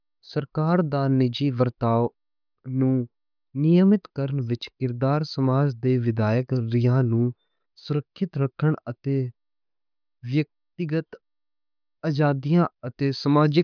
سرکار دا نجی ورتاؤں نوں نیمّت کرنے وِچ کردار سماج دے ویدھائک ریتاں نوں سرکھِیّت رکھݨ۔ اتے ویکتیگت آزادی اتے سماجک